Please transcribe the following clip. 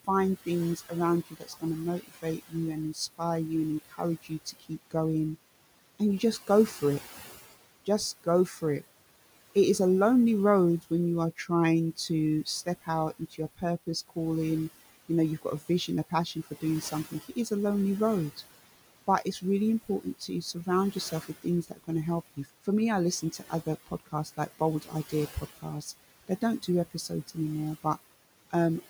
find things around you that's going to motivate you and inspire you and encourage you to keep going. And you just go for it. Just go for it. It is a lonely road when you are trying to step out into your purpose calling. You know, you've got a vision, a passion for doing something. It is a lonely road, but it's really important to surround yourself with things that are going to help you. For me, I listen to other podcasts like Bold Idea podcasts. They don't do episodes anymore, but um,